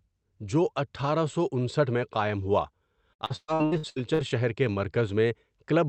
جو ۱۸۵۹ میں قائم ہوا، آسام میں سلچر شہر کے مرکز میں کلب